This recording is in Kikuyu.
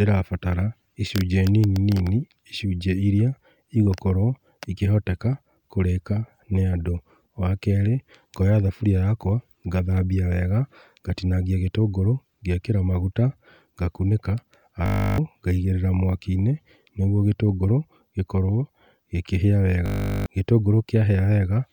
ndĩrabatara, icunjĩ nini nini, icunjĩ iria igũkorwo ikĩhoteka kũrĩka nĩ andũ. Wa kerĩ, ngoya thaburia yakwa ngathambia wega, ngatinangia gĩtũngũrũ, ngekĩra maguta, ngakunĩka ngaigĩrĩra mwaki-inĩ nĩguo gĩtũngũru gĩkorwo gĩkĩhĩa wega. Gĩtũngũrũ kĩahĩa